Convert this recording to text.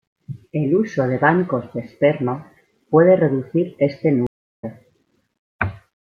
El uso de bancos de esperma puede reducir este número.